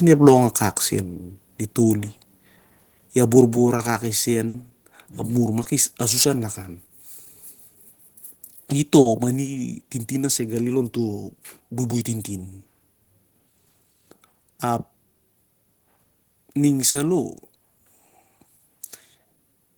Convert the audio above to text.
ep long akak sen n ditoli. Iaborbor akak i sen ap anmur ma ki ausu an lakan, itoh mani tintinn na sai gali lakan toh buibui tintin. Ap ning saloh,